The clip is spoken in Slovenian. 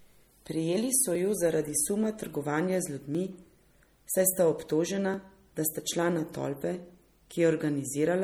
Prijeli so ju zaradi suma trgovanja z ljudmi, saj sta obtožena, da sta člana tolpe, ki je organizirala